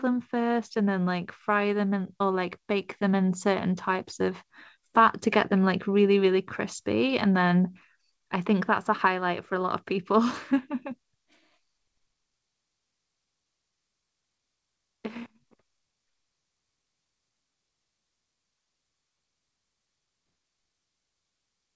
them first and then like fry them and or like bake them in certain types of fat to get them like really, really crispy. And then I think that's a highlight for a lot of people.